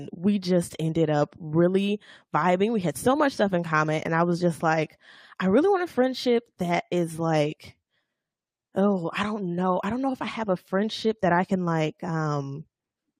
we just ended up really vibing. We had so much stuff in common, and I was just like, I really want a friendship that is like, oh, I don't know. I don't know if I have a friendship that I can like, um,